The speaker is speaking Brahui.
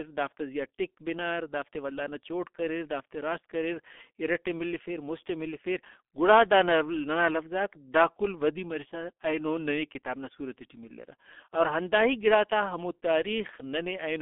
دافتا زیہا ٹک بنار دافتے ولدانا چوٹ کریر دافتے راست کریر اِرٹ ئے ملفیر مُسٹ ئے ملفیر گڑا دا نا ننا لوظاک دا کل ودی مرسا اینو ننے کتاب نا صورت ٹی ملرہ اور ہندا ہی گڑا تا ہمو تاریخ ننے اینو